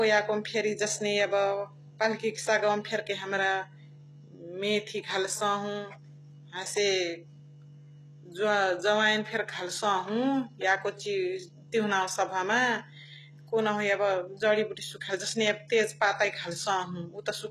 फेर्का हमरा घलसहु हसे कुनुहु घनिया फेर्क घल्सइ कुनुहु हसे पियाजु घल्सइ कुनुहु कथि घल्सइ । हसे तिउनवा सभ ह जसने यब